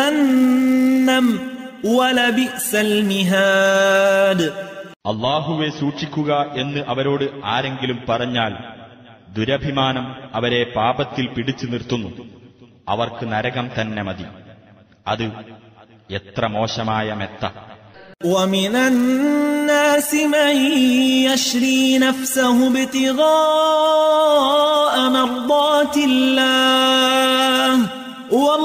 അള്ളാഹുവെ സൂക്ഷിക്കുക എന്ന് അവരോട് ആരെങ്കിലും പറഞ്ഞാൽ ദുരഭിമാനം അവരെ പാപത്തിൽ പിടിച്ചു നിർത്തുന്നു അവർക്ക് നരകം തന്നെ മതി അത് എത്ര മോശമായ മെത്ത